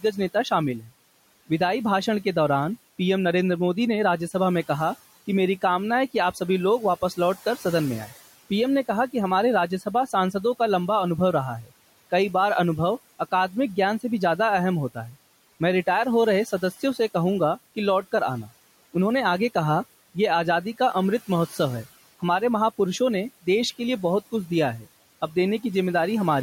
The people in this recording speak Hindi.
दिग्गज नेता शामिल हैं विदाई भाषण के दौरान पीएम नरेंद्र मोदी ने राज्यसभा में कहा कि मेरी कामना है कि आप सभी लोग वापस लौटकर सदन में आए पीएम ने कहा कि हमारे राज्यसभा सांसदों का लंबा अनुभव रहा है कई बार अनुभव अकादमिक ज्ञान से भी ज़्यादा अहम होता है मैं रिटायर हो रहे सदस्यों से कहूँगा कि लौट कर आना उन्होंने आगे कहा ये आज़ादी का अमृत महोत्सव है हमारे महापुरुषों ने देश के लिए बहुत कुछ दिया है अब देने की जिम्मेदारी हमारी